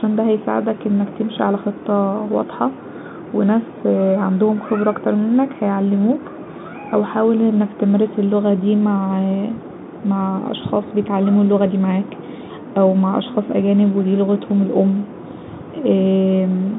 عشان ده هيساعدك انك تمشي على خطة واضحة وناس عندهم خبرة اكتر منك هيعلموك او حاول انك تمارس اللغة دي مع- مع أشخاص بيتعلموا اللغة دي معاك أو مع أشخاص أجانب ودي لغتهم الأم